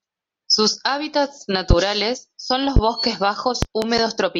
Sus hábitats naturales son los bosques bajos húmedos